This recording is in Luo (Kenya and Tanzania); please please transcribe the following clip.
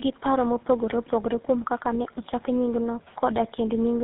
nigi paro mopogore opogore kuom kaka ne ochak nyingno koda tiend nyingno.